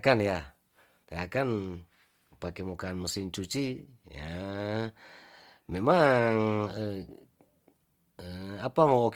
ya teaken mopake mokaan mesin cuci yahh memang apamo